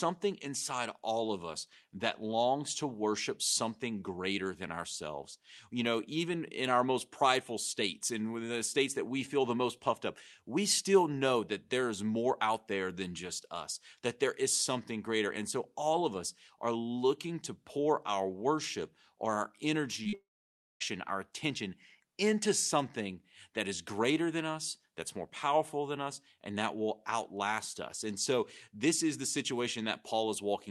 something inside all of us that longs to worship something greater than ourselves. You know, even in our most prideful states and the states that we feel the most puffed up, we still know that there is more out there than just us, that there is something greater greater. And so all of us are looking to pour our worship or our energy, affection, our attention into something that is greater than us, that's more powerful than us, and that will outlast us. And so this is the situation that Paul is walking